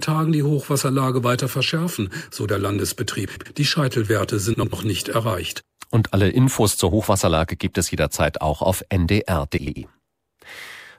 Tagen die Hochwasserlage weiter verschärfen, so der Landesbetrieb. Die Scheitelwerte sind noch nicht erreicht. Und alle Infos zur Hochwasserlage gibt es jederzeit auch auf ndr.de.